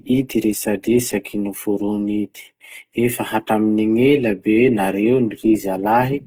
ity resadresaky noforony ity: Efa hatraminign'ela be nareo ry zalahy